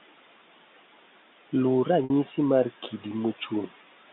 Luw ranyisi mar kidi mochung'